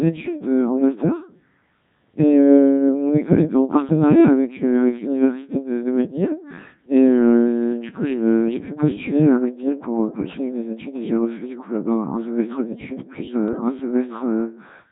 études euh, en master et euh, mon école était en partenariat avec, euh, avec l'université de, de McGill. Et euh, du coup, j'ai eu la- j'ai pu postuler à McGill pour euh, continuer mes études et j'ai refait du coup là-bas un semestre d'études plus euh, un semestre, euh,